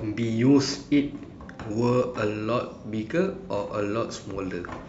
be used it were a lot bigger or a lot smaller